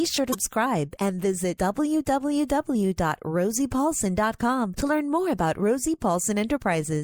sure to subscribe and visit www.rosiepaulsen.com to learn more about Rosie Paulsen Enterprises.